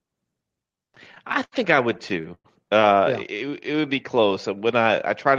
I think I would too. Uh, yeah. it, it would be close. When I, I try to